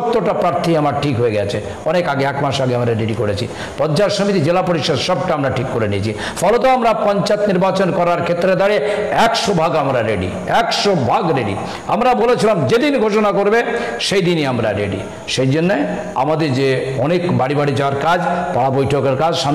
চুয়াত্তরটা প্রার্থী আমার ঠিক হয়ে গেছে অনেক আগে এক মাস আগে আমরা রেডি করেছি পঞ্চায়েত সমিতি জেলা পরিষদ সবটা আমরা ঠিক করে নিয়েছি ফলত আমরা পঞ্চায়েত নির্বাচন করার ক্ষেত্রে দাঁড়িয়ে একশো ভাগ আমরা রেডি একশো ভাগ রেডি আমরা বলেছিলাম যেদিন ঘোষণা করবে সেই দিনই আমরা রেডি সেই জন্যে আমাদের যে অনেক বাড়ি বাড়ি যাওয়ার কাজ পাড়া বৈঠকের কাজ সান্ধ্য